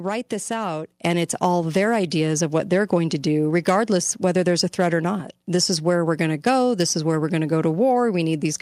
write this out and it's all their ideas of what they're going to do, regardless whether there's a threat or not. This is where we're going to go. This is where we're going to go to war. We need these